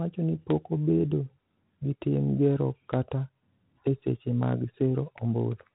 Owacho ni, pok abedo gi tim gero kata e seche mag sero ombulu.